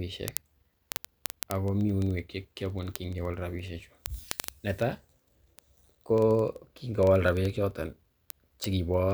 rabishek ago mi uinwek che kiiobun kingewal rabisheju, Netai ko kingowal rabisehk choton chekibo,